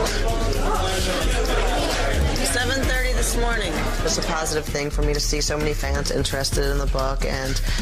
morning. It's a positive thing for me to see so many fans interested in the book and